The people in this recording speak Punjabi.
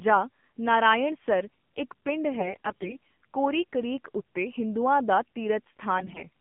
ਜਾਂ ਨਰਾਇਣਸਰ ਇੱਕ ਪਿੰਡ ਹੈ ਅਤੇ ਕੋਰੀ ਕਰੀਕ ਉੱਤੇ ਹਿੰਦੂਆਂ ਦਾ ਤੀਰਥ ਸਥਾਨ ਹੈ।